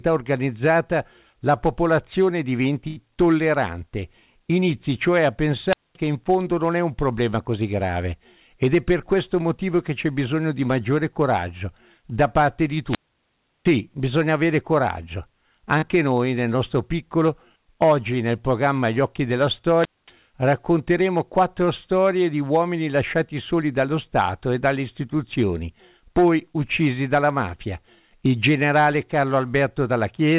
organizzata la popolazione diventi tollerante, inizi cioè a pensare che in fondo non è un problema così grave ed è per questo motivo che c'è bisogno di maggiore coraggio da parte di Sì, bisogna avere coraggio. Anche noi, nel nostro piccolo, oggi nel programma Gli occhi della storia racconteremo quattro storie di uomini lasciati soli dallo Stato e dalle istituzioni, poi uccisi dalla mafia. Il generale Carlo Alberto Dalla Chiesa,